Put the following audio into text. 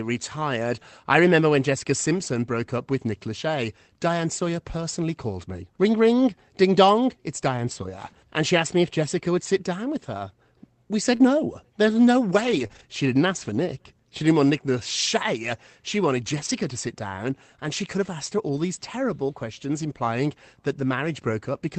retired. I remember when Jessica Simpson broke up with Nick Lachey. Diane Sawyer personally called me. Ring, ring, ding dong. It's Diane Sawyer, and she asked me if Jessica would sit down with her. We said no. There's no way she didn't ask for Nick. She didn't want Nick to say. She wanted Jessica to sit down, and she could have asked her all these terrible questions, implying that the marriage broke up because